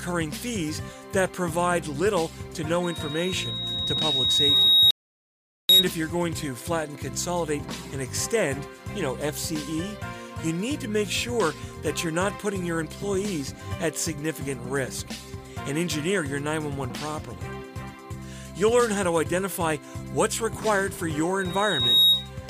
recurring fees that provide little to no information to public safety. And if you're going to flatten, consolidate, and extend, you know, FCE, you need to make sure that you're not putting your employees at significant risk and engineer your 911 properly. You'll learn how to identify what's required for your environment